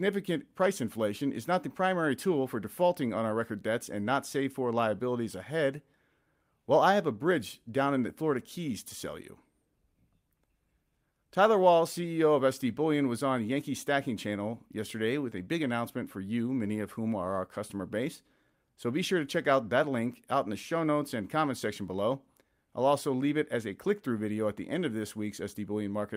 significant price inflation is not the primary tool for defaulting on our record debts and not save for liabilities ahead well, I have a bridge down in the Florida Keys to sell you. Tyler Wall, CEO of SD Bullion, was on Yankee Stacking Channel yesterday with a big announcement for you, many of whom are our customer base. So be sure to check out that link out in the show notes and comment section below. I'll also leave it as a click through video at the end of this week's SD Bullion Market